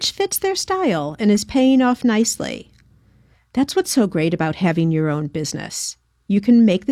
fits their style and is paying off nicely. That's what's so great about having your own business. You can make the